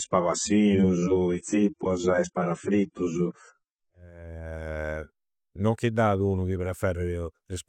pabapassinusu, i zippuasa, is parafrittusu. Non chind'ada unu chi preferru rispettu